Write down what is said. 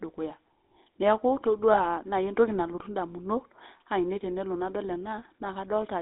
edukuya. Neaku toduaa nai entoki nalotu indamunot ainei tenelo nadol ena naakadolta